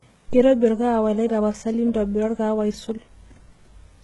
keirobi orkaawa lai tapasali ntobira orkaawa aisul